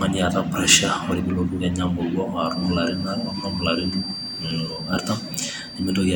oltung'ani aata pressure ore kejaa peilotu amoruau atum ilarin arrritam ilarin umm artam nimintoki